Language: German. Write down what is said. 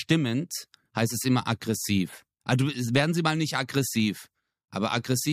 bestimmend, heißt es immer aggressiv. Also werden sie mal nicht aggressiv. Aber aggressiv